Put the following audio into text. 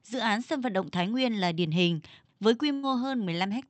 Dự án sân vận động Thái Nguyên là điển hình, với quy mô hơn 15